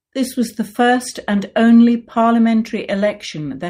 This was the first and only parliamentary election that